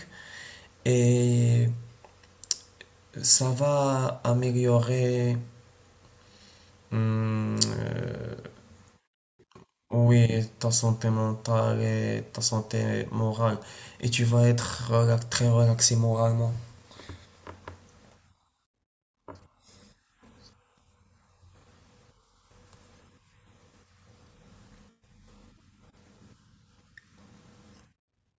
Et Ça va améliorer, hum, euh, oui, ta santé mentale et ta santé morale. Et tu vas être relax- très relaxé moralement.